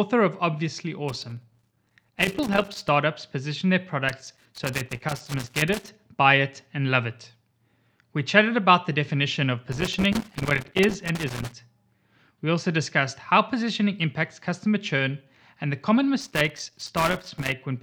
author of Obviously Awesome. April helps startups position their products so that their customers get it, buy it, and love it. We chatted about the definition of positioning and what it is and isn't. We also discussed how positioning impacts customer churn and the common mistakes startups make when